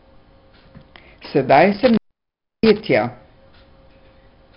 Sedaj podjetja.